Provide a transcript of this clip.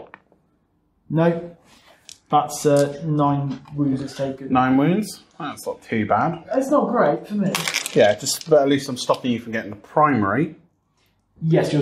No. That's uh, nine wounds it's taken. Nine wounds? That's not too bad. It's not great for me. Yeah, just but at least I'm stopping you from getting the primary. Yes, you're